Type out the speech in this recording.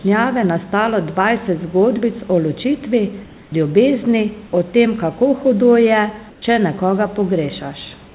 zmešnjave nastalo dvajset zgodbic o ločitvi, ljubezni, o tem, kako hudo je, če nekoga pogrešaš.